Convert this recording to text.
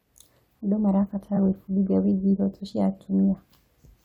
Andũ marabatara gwĩbundithia wĩgiĩ ihooto cia atumia.